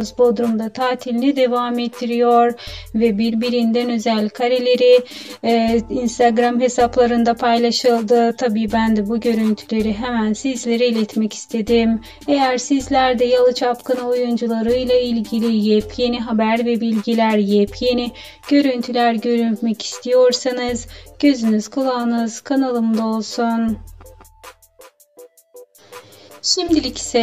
Bodrum'da tatilini devam ettiriyor ve birbirinden özel kareleri e, Instagram hesaplarında paylaşıldı. Tabii ben de bu görüntüleri hemen sizlere iletmek istedim. Eğer sizler de Yalı Çapkını oyuncularıyla ilgili yepyeni haber ve bilgiler, yepyeni görüntüler görmek öğrenmek istiyorsanız gözünüz kulağınız kanalımda olsun. Şimdilik ise